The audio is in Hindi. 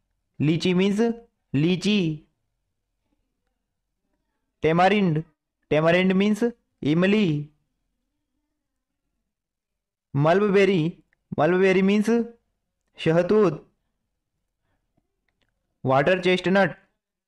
लीची means lychee tamarind tamarind means इमली मल्बेरी मल्बेरी मीन्स शहतूत वाटर चेस्टनट